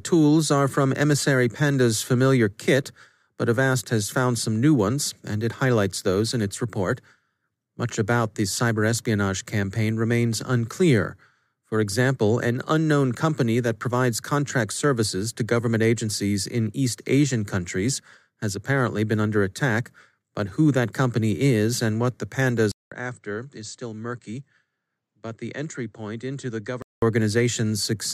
tools are from Emissary Panda's familiar kit, but Avast has found some new ones, and it highlights those in its report. Much about the cyber espionage campaign remains unclear. For example, an unknown company that provides contract services to government agencies in East Asian countries has apparently been under attack, but who that company is and what the pandas were after is still murky. But the entry point into the government organization